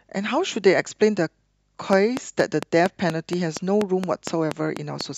and how should they explain their that the death penalty has no room whatsoever in our